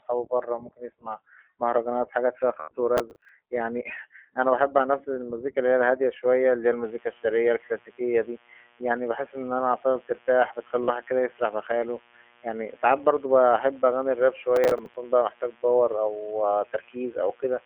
أصحابه بره ممكن يسمع مهرجانات حاجات فيها خبط ورزق يعني أنا بحب عن نفسي المزيكا اللي هي الهادية شوية اللي هي المزيكا الشرقية الكلاسيكية دي يعني بحس إن أنا أعصابي بترتاح بتخلي الواحد كده يسرح بخياله يعني ساعات برضو بحب اغاني الراب شويه لما اكون بقى محتاج باور او آه، تركيز او كده